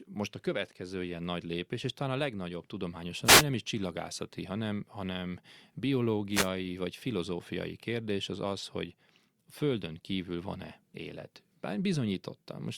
most a következő ilyen nagy lépés, és talán a legnagyobb tudományosan, ami nem is csillagászati, hanem, hanem biológiai vagy filozófiai kérdés, az az, hogy Földön kívül van-e élet? bár bizonyítottam. Most